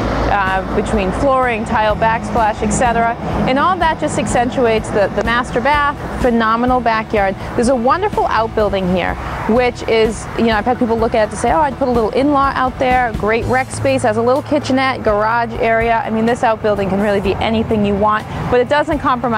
uh, between flooring, tile, backsplash, etc. And all that just accentuates the, the master bath, phenomenal backyard. There's a wonderful outbuilding here which is, you know, I've had people look at it to say, oh, I'd put a little in-law out there, great rec space, has a little kitchenette, garage area. I mean, this outbuilding can really be anything you want, but it doesn't compromise